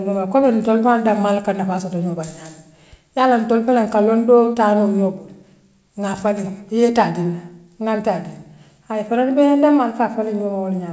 damaal kommu ntool faŋ damaal ka nafaa soto ňoŋ bala ňaami yaa loŋ ntool fele nka luŋ dool taa la ňoŋ ňoo bulu ŋaa faliŋ yee taatan'na ŋantaateela haa yee fanaŋ bee dool man karfala dool moo woo